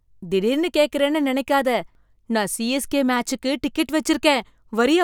திடீர்னு கேக்குறேன்னு நினைக்காத, நான் சிஎஸ்கே மேச்சுக்கு டிக்கெட் வச்சிருக்கேன், வர்றியா